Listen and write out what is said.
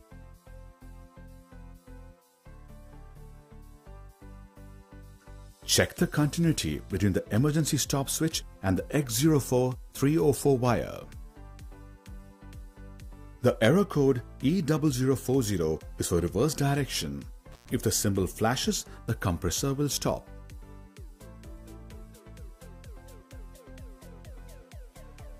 Check the continuity between the emergency stop switch and the X04-304 wire. The error code E0040 is for reverse direction. If the symbol flashes, the compressor will stop.